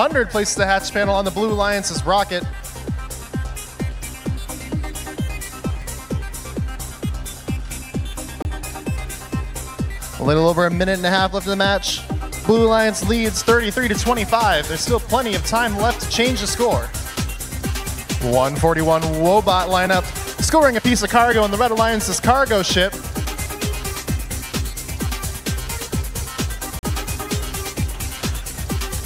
hundred places the hatch panel on the Blue Alliance's rocket. A little over a minute and a half left in the match. Blue Alliance leads 33 to 25. There's still plenty of time left to change the score. 141 Wobot lineup, scoring a piece of cargo in the Red Alliance's cargo ship.